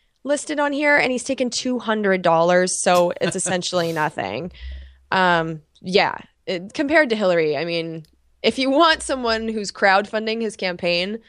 listed on here, and he's taken two hundred dollars, so it's essentially nothing. Um, yeah, it, compared to Hillary, I mean, if you want someone who's crowdfunding his campaign